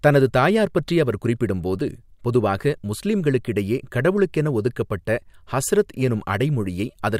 தனது தாயார் பற்றி அவர் குறிப்பிடும்போது, பொதுவாக முஸ்லிம்களிடையே கடவுளுக்கென ஒதுக்கப்பட்ட 'ஹஸ்ரத்' எனும் அடைமொழியை